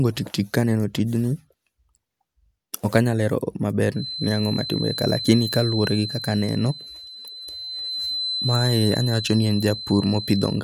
tik tik ka aneno tijnji, okanyal lero maber ni ango'ma timore ka, lakini kaluore gi kaka kaneno, mae anyalo wacho ni en japur mopitho